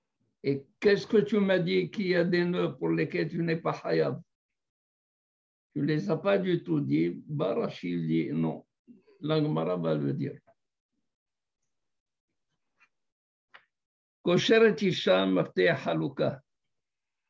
Et qu'est-ce que tu m'as dit qu'il y a des nœuds pour lesquels tu n'es pas Hayab Tu les as pas du tout dit. Barachi dit non. L'angmarab a le dire. Kosher et Tisha m'a dit à Halouka.